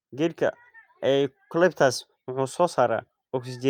Geedka eucalyptus wuxuu soo saaraa oksijeni.